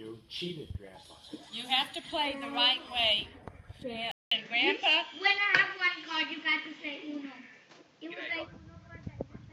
you cheated, Grandpa. You have to play the right way. That's it, Grandpa. When I have one card, you got to say uno. It was like